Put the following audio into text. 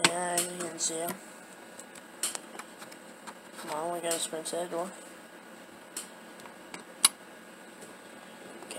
Yeah, you can see him. Come on, we gotta sprint to that door. Okay,